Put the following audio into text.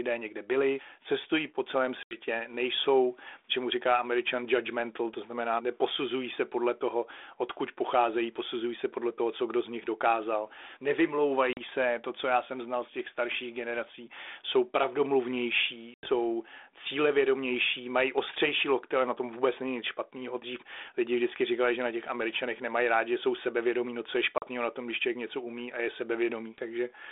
lidé někde byli, cestují po celém světě, nejsou, čemu říká američan judgmental, to znamená, neposuzují se podle toho, odkud pocházejí, posuzují se podle toho, co kdo z nich dokázal. Nevymlouvají se, to, co já jsem znal z těch starších generací, jsou pravdomluvnější, jsou cílevědomější, mají ostřejší lokty, ale na tom vůbec není nic špatného. Dřív lidi vždycky říkali, že na těch američanech nemají rádi, že jsou sebevědomí no co je špatného na tom, když člověk něco umí a je sebevědomý. Takže